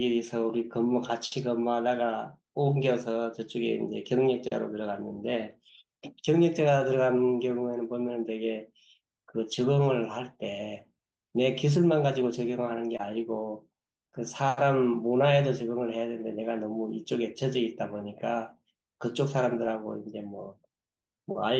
여기서 우리 근무 같이 근무하다가 옮겨서 저쪽에 이제 경력자로 들어갔는데 경력자가 들어간 경우에는 보면 되게 그 적응을 할 때 내 기술만 가지고 적용하는 게 아니고 그 사람 문화에도 적응을 해야 되는데 내가 너무 이쪽에 젖어 있다 보니까 그쪽 사람들하고 이제 뭐 뭐